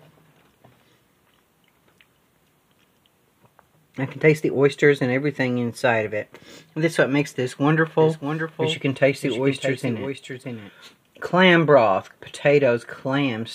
I can taste the oysters and everything inside of it. And that's what makes this wonderful, is you can taste the oysters in it. Clam broth, potatoes, clams,